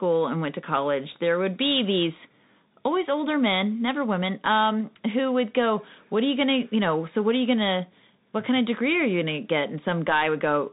school and went to college, there would be these always older men, never women, um, who would go, What are you going to, you know, so what are you going to, what kind of degree are you going to get? And some guy would go,